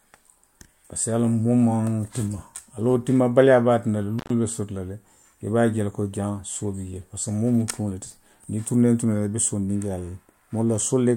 Parisiko, i ye a loŋ moo maŋ tinma. A la wo tinmabaliyaa be a tinna la, i be a je la le ko jaŋ soo bi jee parisiko moo mu kuwo le ti. parisiko niŋŋi turinee turineeta i be soo je la le. Moolu la soolu le